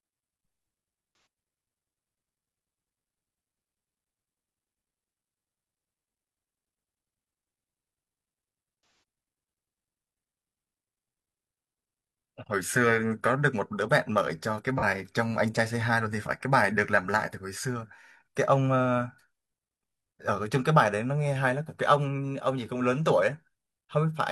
Hồi xưa có được một đứa bạn mở cho cái bài trong anh trai Say Hi rồi thì phải cái bài được làm lại từ hồi xưa. Cái ông ờ, ở trong cái bài đấy nó nghe hay lắm. Cái ông ông gì cũng lớn tuổi ấy. Không biết phải